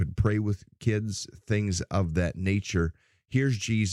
could pray with kids, things of that nature. Here's Jesus